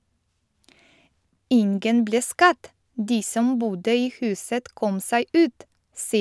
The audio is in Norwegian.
- Ingen ble skadd, de som bodde i huset kom seg ut,